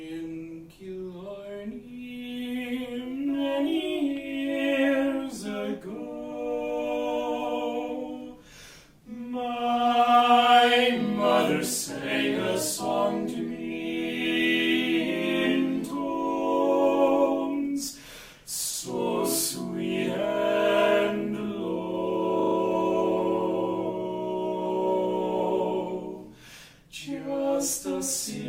in Killarney many years ago, my mother said.